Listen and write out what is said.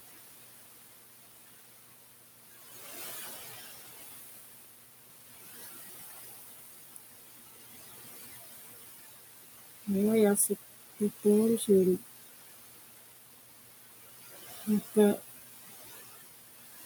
iaa suk taton siin ap